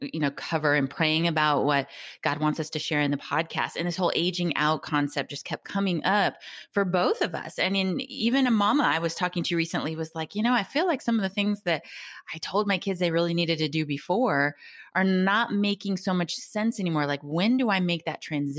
you know cover and praying about what God wants us to share in the podcast and this whole aging out concept just kept coming up for both of us and in even a mama I was talking to recently was like you know I feel like some of the things that I told my kids they really needed to do before are not making so much sense anymore like when do I make that